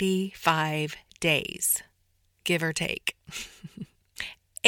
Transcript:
days, give or take.